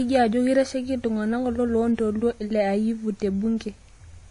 ajo keitasheki iltung'ana loloontoluo le Ayivu te bunge